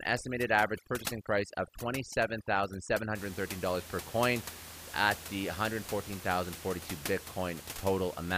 estimated average purchasing price of $27,713 per coin at the 114,042 Bitcoin total amount.